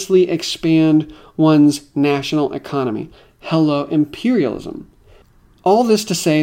expand one's national economy. Hello, imperialism. All this to say